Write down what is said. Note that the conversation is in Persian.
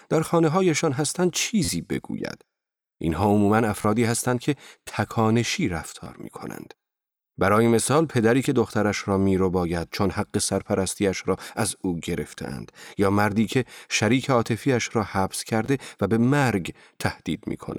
در خانه هایشان هستند چیزی بگوید. اینها عموما افرادی هستند که تکانشی رفتار می کنند. برای مثال پدری که دخترش را می رو باید چون حق سرپرستیش را از او گرفتند یا مردی که شریک عاطفیش را حبس کرده و به مرگ تهدید می کند.